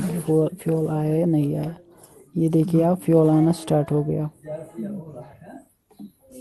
कि फ्यूल आया या नहीं आया ये देखिए आप फ्यूल आना स्टार्ट हो गया